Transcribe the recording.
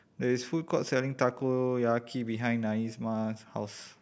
there is a food court selling Takoyaki behind Naima's house